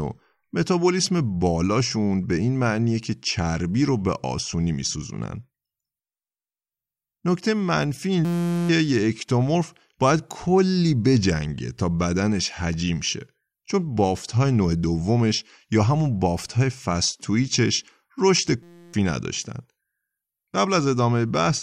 و متابولیسم بالاشون به این معنیه که چربی رو به آسونی میسوزونن. نکته منفی اینجا یه اکتومورف باید کلی بجنگه تا بدنش حجیم شه چون بافت های نوع دومش یا همون بافت های فستویچش رشد کافی نداشتن. قبل از ادامه بحث